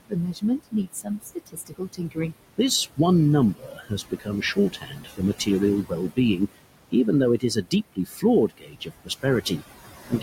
the measurement needs some statistical tinkering. This one number has become shorthand for material well being, even though it is a deeply flawed gauge of prosperity and